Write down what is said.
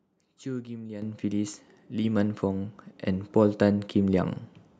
Chew Ghim Lian Phyllis Lee Man Fong and Paul Tan Kim Liang